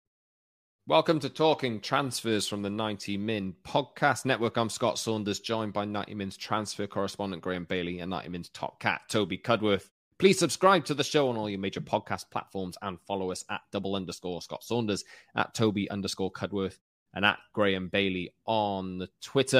Welcome to Talking Transfers from the 90 Min Podcast Network. I'm Scott Saunders, joined by 90 Min's transfer correspondent Graeme Bailey and 90 Min's top cat Toby Cudworth. Please subscribe to the show on all your major podcast platforms and follow us at double underscore Scott Saunders, at Toby underscore Cudworth, and at Graeme Bailey on the Twitter.